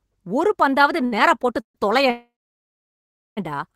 ஒரு பந்தாவது நேராப் போட்டுத் தொலையேன் டா!